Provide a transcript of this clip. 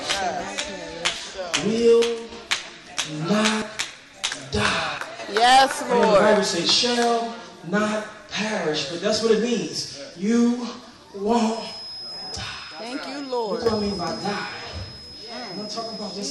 will not die. Yes, Lord. And the Bible says, shall not perish, but that's what it means. You won't die. Thank you, Lord. What do I mean by die? not about this